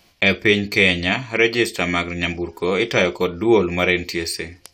Ei piny kenya rejesta mar gecheni itayo kod guol mar NTSA.